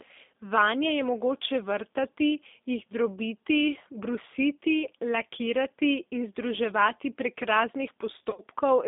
Vanje je mogoče vrtati, jih drobiti, brusiti, lakirati in združevati prek raznih postopkov